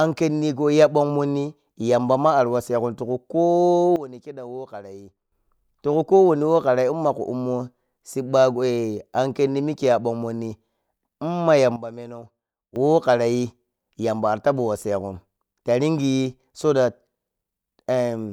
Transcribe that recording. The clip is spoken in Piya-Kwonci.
ankhennigo yabong monni yamba ma ari wassego tiku kowani kiɗam who karayi tikukowuni karayi umaga umma sibbago oh ankhenni mikai yabong monni umma yamba menou who karayi yamba aritaba waswgon ta ringi so dat